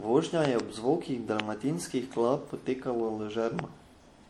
Vožnja je ob zvokih dalmatinskih klap potekala ležerno.